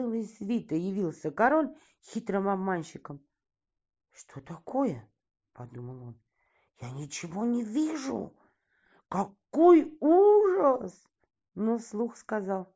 целой свитой явился король хитрым обманщиком. «Что такое?» — подумал он. «Я ничего не вижу! Какой ужас!» Но вслух сказал.